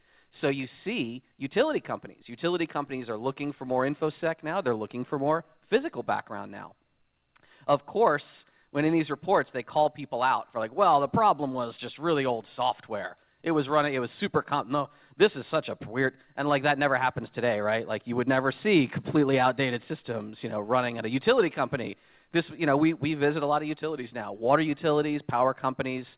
So you see utility companies. Utility companies are looking for more InfoSec now. They're looking for more physical background now. Of course, when in these reports, they call people out for like, well, the problem was just really old software. It was running, it was super comp. No, this is such a weird, and like that never happens today, right? Like you would never see completely outdated systems, you know, running at a utility company. This, you know, we, we visit a lot of utilities now, water utilities, power companies.